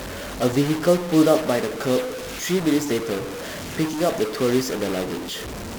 A vehicle pulled up by the kerb three minutes later picking up the tourists and their luggage